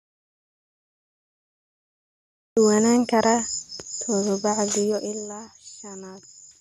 duwanaan karaa toddobaadyo ilaa sannado.